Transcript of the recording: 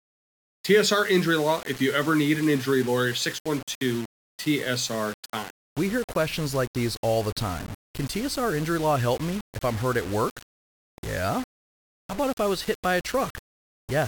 TSR Injury Law if you ever need an injury lawyer, 612 TSR Time. We hear questions like these all the time Can TSR Injury Law help me if I'm hurt at work? Yeah. How about if I was hit by a truck?